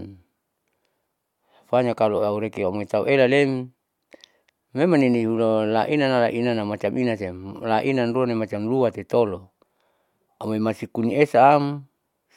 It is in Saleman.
panya kalo aureki amoitauelale memang ninihula lainanam lainanam macam inasiam lainan ruan nimacam ruan tetolu, amoi masikunin esaam